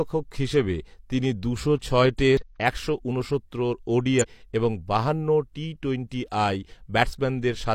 হিসেবে তিনি দুশো ছয় টেষ্ট, একশো ঊনসত্তর ওডিআই এবং বাহান্নটি টিটোয়েন্টিআই ব্যাটসম্যানদের